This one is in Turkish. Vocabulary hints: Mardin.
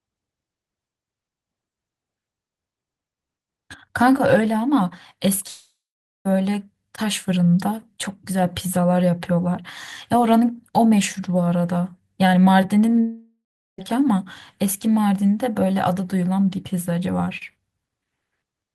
Kanka öyle ama eski böyle taş fırında çok güzel pizzalar yapıyorlar. Ya oranın o meşhur bu arada. Yani Mardin'in belki ama eski Mardin'de böyle adı duyulan bir pizzacı var.